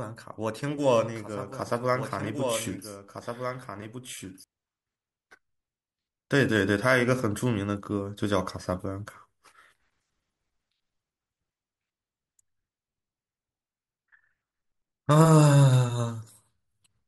然后卡萨布兰卡，我听过那个卡萨布兰卡那部曲子。对对对，它有一个很著名的歌，就叫《卡萨布兰卡》啊。